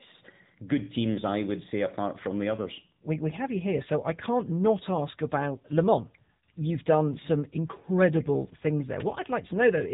good teams i would say apart from the others we, we have you here, so I can't not ask about Le Mans. You've done some incredible things there. What I'd like to know, though,